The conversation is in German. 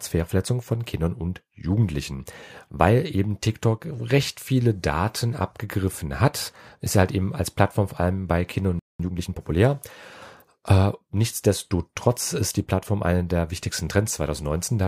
Privatsphäreverletzung von Kindern und Jugendlichen. Weil eben TikTok recht viele Daten abgegriffen hat, ist halt eben als Plattform vor allem bei Kindern und Jugendlichen populär. Äh, nichtsdestotrotz ist die Plattform eine der wichtigsten Trends 2019. Da